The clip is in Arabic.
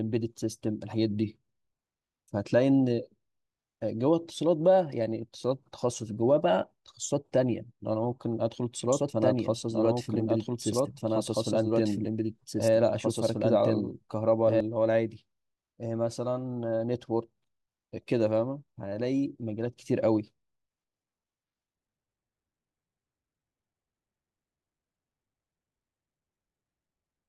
الامبيدد سيستم الحاجات دي فهتلاقي ان جوه اتصالات بقى يعني اتصالات تخصص جواه بقى تخصصات تانية لو انا ممكن ادخل اتصالات فانا اتخصص دلوقتي في الامبيدد سيستم اتخصص في الانتن آه لا اشوف هركز على الكهرباء اللي هو العادي آه مثلا نتورك كده فاهمة هلاقي مجالات كتير قوي